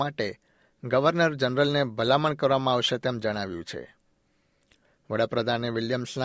માટે ગવર્નર જનરલને ભલામણ કરવામાં આવશે તેમ જણાવ્યું છે વડાપ્રધાને વિલિયમ્સના